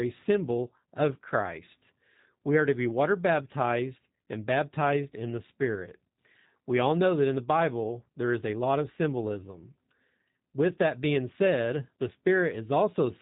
a symbol of Christ. We are to be water baptized and baptized in the Spirit. We all know that in the Bible there is a lot of symbolism. With that being said, the Spirit is also